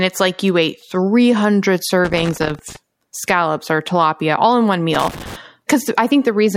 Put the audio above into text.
it's like you ate 300 servings of scallops or tilapia all in one meal because I think the reason